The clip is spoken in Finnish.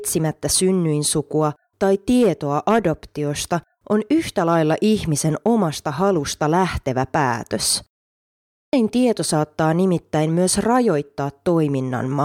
etsimättä synnyinsukua tai tietoa adoptiosta on yhtä lailla ihmisen omasta halusta lähtevä päätös. Usein tieto saattaa nimittäin myös rajoittaa toiminnan